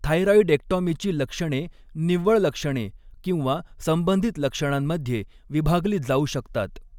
थायरॉइडेक्टॉमीची लक्षणे निव्वळ लक्षणे किंवा संबंधित लक्षणांमध्ये विभागली जाऊ शकतात.